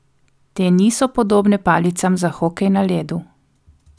Te niso podobne palicam za hokej na ledu.